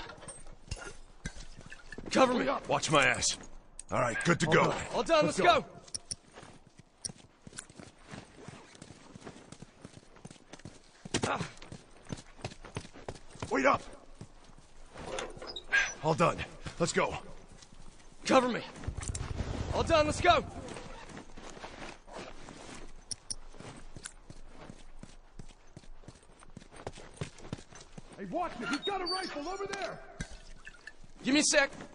Cover me. Up. Watch my ass. All right, good to All go. Done. All done, let's, let's go. go. Ah. Wait up! All done. Let's go. Cover me. All done, let's go! Hey, watch it! He's got a rifle over there! Give me a sec.